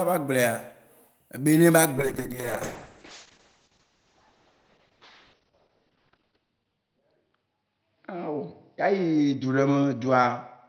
be agblea, bene be agble dedea, awɔ, yea ayi du ɖe mea, edua